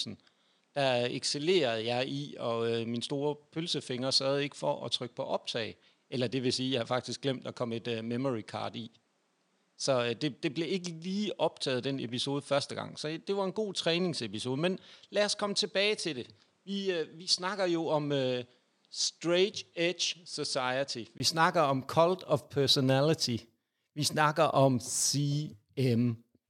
der excellerede jeg i, og øh, min store pølsefinger sad ikke for at trykke på optag. Eller det vil sige, at jeg har faktisk glemt at komme et uh, memory card i. Så uh, det, det blev ikke lige optaget den episode første gang. Så uh, det var en god træningsepisode. Men lad os komme tilbage til det. Vi, uh, vi snakker jo om uh, straight edge society. Vi snakker om cult of personality. Vi snakker om CM